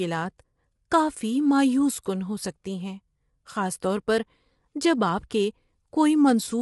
مشکلات کافی مایوس کن ہو سکتی ہیں، خاص طور پر جب آپ کے کوئی منصوبے